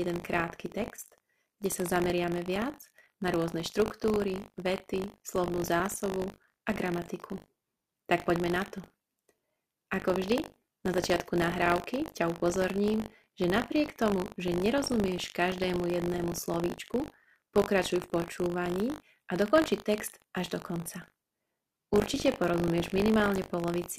jeden krátky text, kde sa zameriame viac na rôzne štruktúry, vety, slovnú zásobu a gramatiku. Tak poďme na to. Ako vždy, na začiatku nahrávky ťa upozorním, že napriek tomu, že nerozumieš každému jednému slovíčku, pokračuj v počúvaní a dokonči text až do konca. Určite porozumieš minimálne polovici